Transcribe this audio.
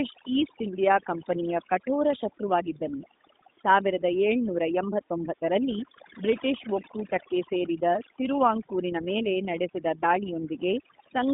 East India ಕಂಪನಿಯ ಕಠೋರ ಶತ್ರುವಾಗಿದ್ದನು, ೧೭೮೯ರಲ್ಲಿ ಬ್ರಿಟಿಷ್-ಒಕ್ಕೂಟಕ್ಕೆ ಸೇರಿದ ತಿರುವಾಂಕೂರಿನ ಮೇಲೆ ನಡೆಸಿದ ದಾಳಿಯೊಂದಿಗೆ